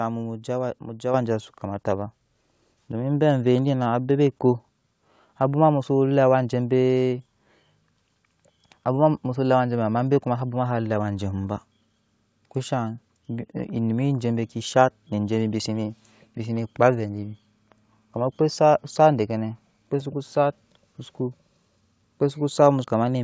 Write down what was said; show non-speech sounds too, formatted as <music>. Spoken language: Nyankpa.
mu jana aje suse kamataba domin embe ombɛi dinan abebe eko abwoma mu lee aw jebe abwoman mu lee awa jebe ama be komasa bwoma mu lee awa jebe awaman mu lee awa jebe ama be komasa bwama sa lee awa je muba ko zhan <hesitation> bebe ke shat ne jebi zene sene kpara avɛi jebi umma okpe sukoo sat dekene kpe su sat akwai